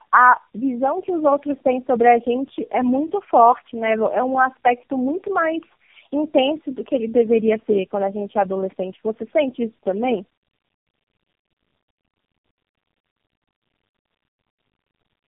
a visão que os outros têm sobre a gente é muito forte, né? É um aspecto muito mais intenso do que ele deveria ser quando a gente é adolescente. Você sente isso também?